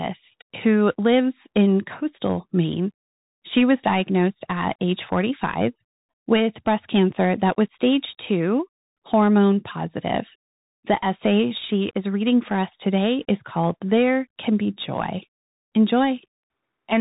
artist who lives in coastal Maine. She was diagnosed at age 45 with breast cancer that was stage two, hormone positive. The essay she is reading for us today is called There Can Be Joy. Enjoy. An